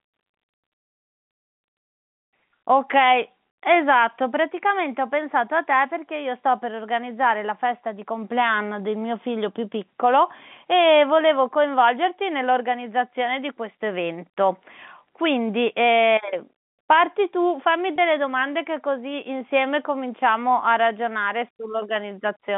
Ok, esatto, praticamente ho pensato a te perché io sto per organizzare la festa di compleanno del mio figlio più piccolo e volevo coinvolgerti nell'organizzazione di questo evento. Quindi eh, parti tu, fammi delle domande che così insieme cominciamo a ragionare sull'organizzazione.